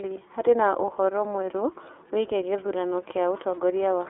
Olly harĩ na ũhoro mwerũ wĩgiĩ gĩthurano kĩa ũtongoria wa